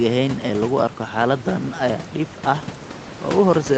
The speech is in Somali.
ahayn ee lagu arko xaaladdan ayaa dhif ah u horseeda